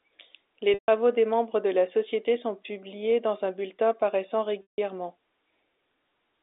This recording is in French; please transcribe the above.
Les travaux des membres de la Société sont publiés dans un bulletin paraissant régulièrement.